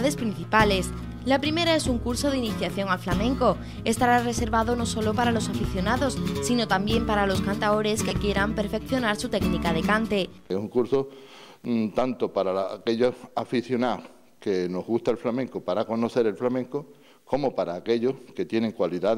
principales. La primera es un curso de iniciación al flamenco. Estará reservado no solo para los aficionados, sino también para los cantaores que quieran perfeccionar su técnica de cante. Es un curso mm, tanto para aquellos aficionados que nos gusta el flamenco, para conocer el flamenco, como para aquellos que tienen cualidades